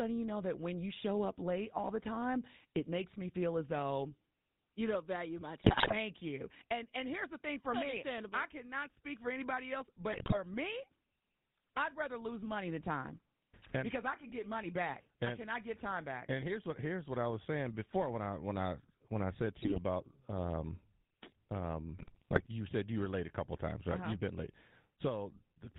letting you know that when you show up late all the time, it makes me feel as though you don't value my time. Thank you. And and here's the thing for me, I cannot speak for anybody else, but for me, I'd rather lose money than time. And, because I can get money back. And, I cannot get time back. And here's what here's what I was saying before when I when I when I said to you about um um like you said you were late a couple times, right? Uh-huh. You've been late. So the